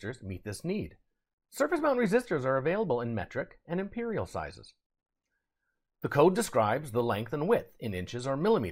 meet this need. Surface mount resistors are available in metric and imperial sizes. The code describes the length and width in inches or millimeters,